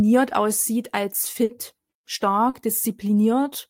aussieht als fit, stark, diszipliniert.